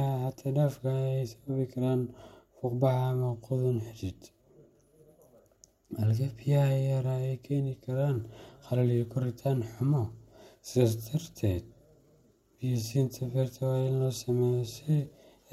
biyaha xad dhaafka ah ay sababi karaan fuuqbax ama qudhun xidid, halka biyaha yaraa ay keeni karaan qalal iyo koritaan xumo. Sidaas darteed, biyo siinta berta waa in loo sameeyaa si